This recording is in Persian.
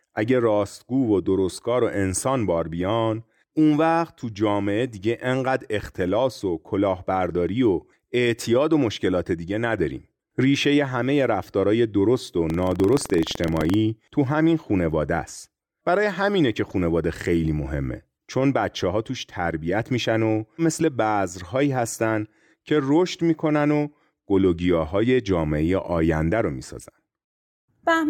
اگه راستگو و درستکار و انسان بار بیان اون وقت تو جامعه دیگه انقدر اختلاس و کلاهبرداری و اعتیاد و مشکلات دیگه نداریم ریشه همه رفتارهای درست و نادرست اجتماعی تو همین خونواده است. برای همینه که خونواده خیلی مهمه. چون بچه ها توش تربیت میشن و مثل بذرهایی هستن که رشد میکنن و گلوگیاهای جامعه آینده رو میسازن. بهمن